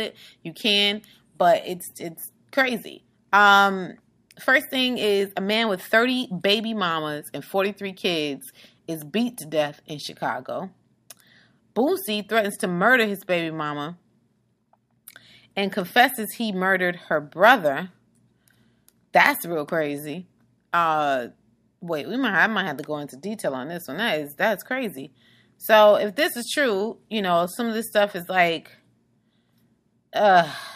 it, you can. But it's it's crazy. Um, First thing is a man with 30 baby mamas and 43 kids is beat to death in Chicago. Boosie threatens to murder his baby mama and confesses he murdered her brother. That's real crazy. Uh wait, we might I might have to go into detail on this one. That is that's crazy. So if this is true, you know, some of this stuff is like uh